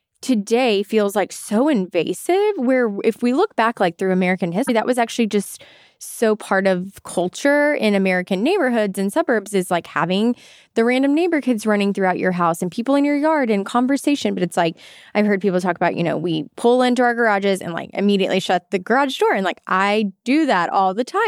today feels like so invasive where if we look back like through american history that was actually just so part of culture in American neighborhoods and suburbs is like having the random neighbor kids running throughout your house and people in your yard and conversation. But it's like, I've heard people talk about, you know, we pull into our garages and like immediately shut the garage door. And like, I do that all the time.